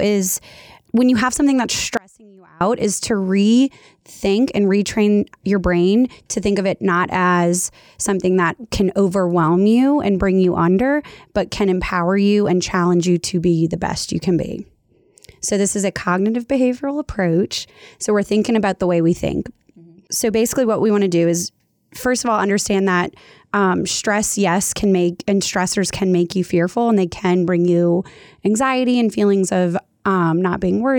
is when you have something that's stressing out, is to re think and retrain your brain to think of it not as something that can overwhelm you and bring you under, but can empower you and challenge you to be the best you can be. So, this is a cognitive behavioral approach. So, we're thinking about the way we think. So, basically, what we want to do is first of all, understand that um, stress, yes, can make and stressors can make you fearful and they can bring you anxiety and feelings of um, not being